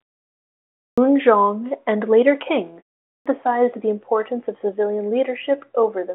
Munjong, and later Kings, emphasized the importance of civilian leadership over the